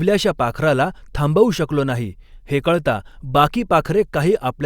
इवल्याश्या पाखराला थांबवु शकलॊ नाही, हे कळता बाकी पाखरे काही आपल्याला